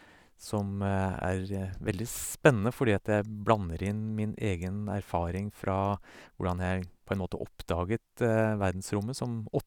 Som er veldig spennende, fordi at jeg blander inn min egen erfaring fra hvordan jeg på en måte oppdaget verdensrommet som